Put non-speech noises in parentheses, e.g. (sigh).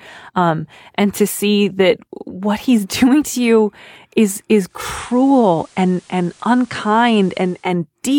um, and to see that what he's (laughs) doing to you is is cruel and and unkind and and